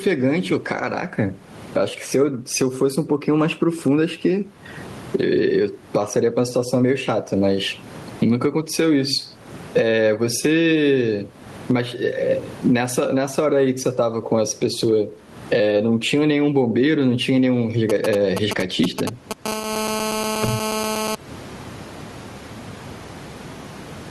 ofegante, eu, caraca. Acho que se eu, se eu fosse um pouquinho mais profundo, acho que eu eu passaria por uma situação meio chata, mas nunca aconteceu isso. É, você. Mas é, nessa, nessa hora aí que você estava com essa pessoa, é, não tinha nenhum bombeiro, não tinha nenhum resga- é, resgatista?